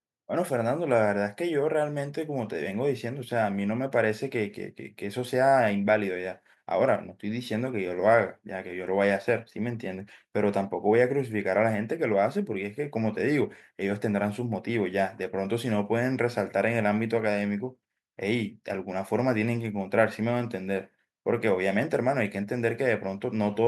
Bueno, Fernando, la verdad es que yo realmente, como te vengo diciendo, o sea, a mí no me parece que, que, que, que eso sea inválido ya. Ahora, no estoy diciendo que yo lo haga, ya que yo lo vaya a hacer, ¿sí me entiendes? Pero tampoco voy a crucificar a la gente que lo hace, porque es que, como te digo, ellos tendrán sus motivos ya. De pronto, si no pueden resaltar en el ámbito académico, hey, de alguna forma tienen que encontrar, ¿sí me va a entender? Porque obviamente, hermano, hay que entender que de pronto no todos